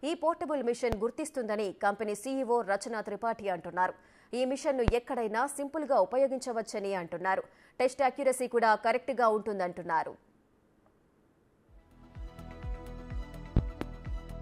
ఈ portable machine గుర్తిస్తుందని company CEO Rachana Tripathi అంటున్నారు ఈ మిషన్ను ఎక్కడైనా సింపుల్గా ఉపయోగించవచ్చని అంటున్నారు టెస్ట్ అక్యురసీ కూడా కరెక్ట్గా ఉంటుందంటున్నారు